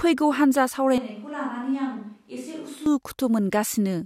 फैगौ हान्जा सावरायनायखौ लानानै आं एसे उसु खुथु मोनगासिनो।